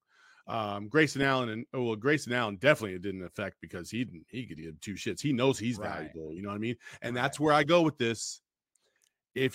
Um, Grayson Allen and well, Grayson Allen definitely it didn't affect because he didn't, he could give two shits. He knows he's right. valuable. You know what I mean? And right. that's where I go with this. If